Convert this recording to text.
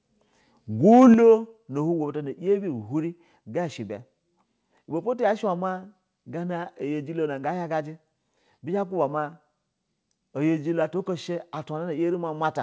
gulo na lu go buts na yabe ka she be ibe po do ya shi mu gana ayaji lona ga yagaji bu zha kuba ma aya ji atula oko ire mata,